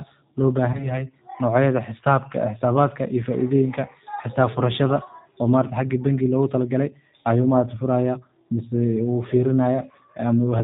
loobahanyahy noocyadha xisaabadka iyo faaidhoyinka xisaab furashada oo xaga bangiga logatilagaley ayuu furaha mise firinaya ama